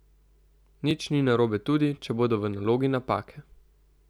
Nič ni narobe tudi, če bodo v nalogi napake.